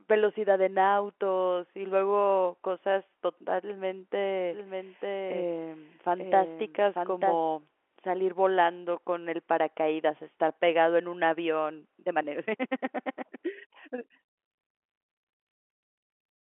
velocidad en autos y luego cosas totalmente eh, fantásticas como salir volando con el paracaídas, estar pegado en un avión de manera, sí.